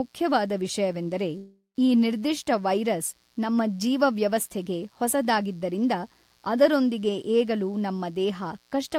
ಮುಖ್ಯವಾದ ವಿಷಯವೆಂದರೆ ಈ ನಿರ್ದಿಷ್ಟ ವೈರಸ್ ನಮ್ಮ ಜೀವವ್ಯವಸ್ಥೆಗೆ ಹೊಸದಾಗಿದ್ದರಿಂದ ಅದರೊಂದಿಗೆ ಏಗಲು ನಮ್ಮ ದೇಹ ಕಷ್ಟ